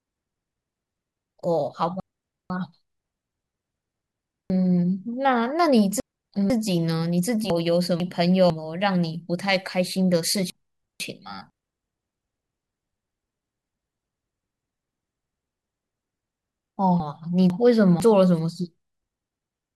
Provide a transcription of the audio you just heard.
哦，好吧，嗯，那那你自己呢？你自己朋友有什么让你不太开心的事情吗？哦，为什么？你做了什么事？